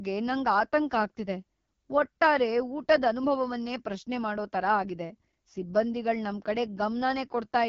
ಬಗ್ಗೆ ನಂಗ್ ಆತಂಕ ಆಗ್ತಿದೆ; ಒಟ್ಟಾರೆ ಊಟದ್ ಅನುಭವವನ್ನೇ ಪ್ರಶ್ನೆ ಮಾಡೋ ತರ ಆಗಿದೆ. ಸಿಬ್ಬಂದಿಗಳ್ ನಮ್ ಕಡೆ ಗಮ್ನನೇ ಕೊಡ್ತಾ